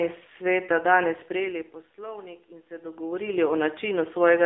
sveta danes sprejeli poslovnik in se dogovorili o načinu svojega